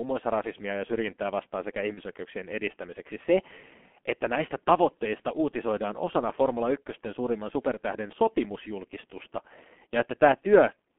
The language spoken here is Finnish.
muassa rasismia ja syrjintää vastaan sekä ihmisoikeuksien edistämiseksi. Se, että näistä tavoitteista uutisoidaan osana Formula 1 suurimman supertähden sopimusjulkistusta ja että tämä työ